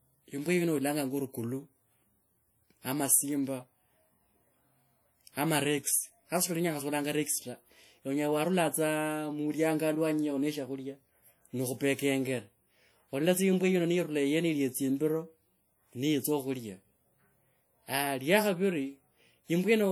yiyo oilanganga ori clue ama simba, ama rex, sasa sholenyakhasia khulanga rex ta. Onyela warula tsa muliango alwanyi yao ne shakulya nokhupa e kengere. Olalola tsa yimbwa yino nirule wenerya tsimbiro ni yitsa khulia, ahh iya khaviri, yimbwa yino